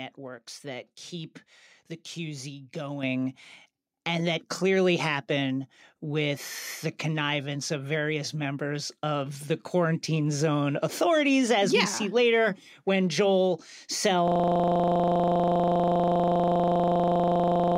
networks that keep the QZ going and that clearly happen with the connivance of various members of the quarantine zone authorities, as yeah. we see later when Joel sells